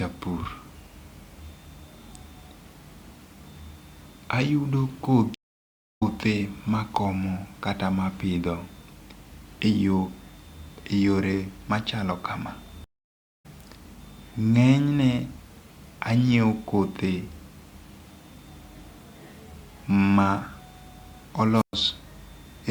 pur ayudo kothe ma akomo kata ma apidho e yore ,machalo kama ng'enyne anyiewo kothe ma olos